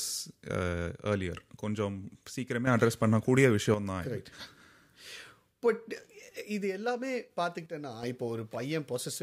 earlier கொஞ்சம் சீக்கிரமே address பண்ணக்கூடிய விஷயம் தான் பட் இது எல்லாமே பார்த்துக்கிட்டேன்னா இப்போ ஒரு பையன்